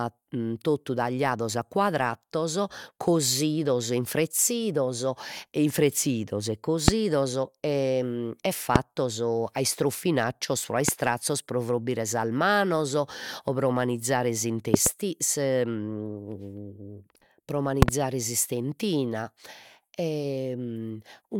totu tagliados a cuadratos, cosidos, e infrezzidos, e infrezzidos e cosidos e e fattos a istrofinaccios, o a istrazzos pro frobbire sas manos o pro manizare pro manizare s'istentina e